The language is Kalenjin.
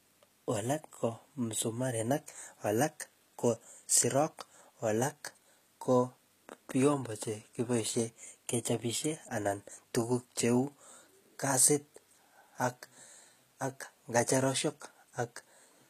ko alak ko msumarinik, ko alak ko sirok, ko alak ko vyombo che kibosie kechapishe anan tuguk cheu kasit ak-ak ngecheroshek ak